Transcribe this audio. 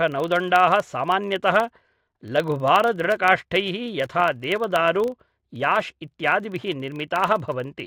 काष्ठनौदण्डाः सामान्यतः लघुभारदृढकाष्ठैः यथा देवदारु याश् इत्यादिभिः निर्मिताः भवन्ति